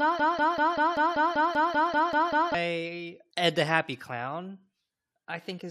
not way Ed the Happy Clown, I think,